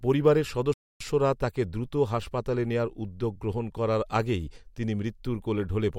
পরিবারের সদস্যরা তাকে দ্রুত হাসপাতালে নেয়ার উদ্যোগ গ্রহণ করার আগেই তিনি মৃত্যুুর কোলে ঢলে